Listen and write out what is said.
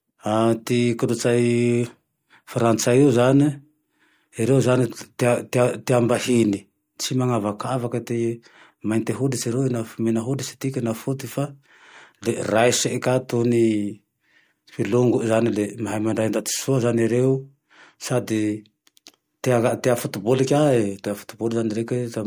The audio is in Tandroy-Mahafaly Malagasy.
Ty kolotsay frantsay io zane, ereo zane tea-team-bahiny, tsy manavakavaky ty mainte hoditsy na mena hoditsy tika na foty fa le raisiny ka tony mpilogoy zane le mahay mandray ndaty soa zane ereo sadty tea fotiboly kae, tea botiboly zane reke ty raha